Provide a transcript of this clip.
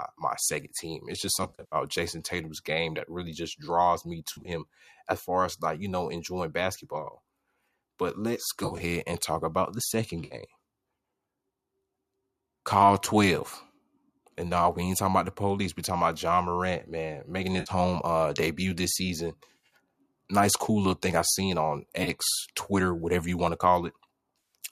my second team. It's just something about Jayson Tatum's game that really just draws me to him as far as like, you know, enjoying basketball. But let's go ahead and talk about the second game call 12. And now we ain't talking about the police. we talking about Ja Morant, man, making his home uh debut this season. Nice, cool little thing I seen on X, Twitter, whatever you want to call it,